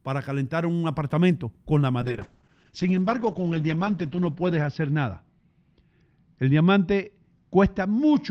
para calentar un apartamento con la madera. Sin embargo, con el diamante tú no puedes hacer nada. El diamante cuesta mucho